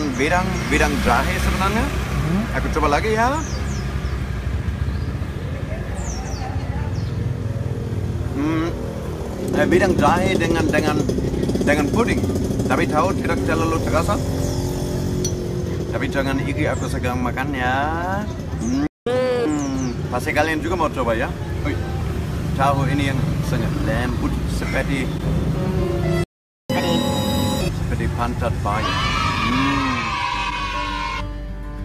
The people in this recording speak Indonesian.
bedang, bedang jahe sebenarnya. Hmm? Aku coba lagi ya. hmm, bidang jahe dengan dengan dengan puding. Tapi tahu tidak terlalu terasa. Tapi jangan iri aku sedang makan ya. Hmm, pasti kalian juga mau coba ya. Ui, tahu ini yang sangat lembut seperti seperti seperti pantat bayi. Hmm.